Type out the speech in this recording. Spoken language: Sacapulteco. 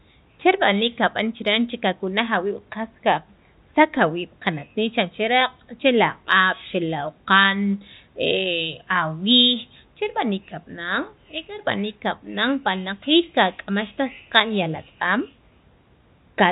che rib'aniik kab'an chiran re kakunaj awiib', qas kasak awiib' qana't ne chiran che la q'ab' che la wuqan, e awiij che rib'aniik kab'anan, ek'an rib'aniik kab'anan pa alnaqiil kak'ama'x taj saqa'n ya'al atz'am